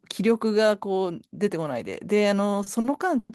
気力がこう出てこないで。で、あの、その間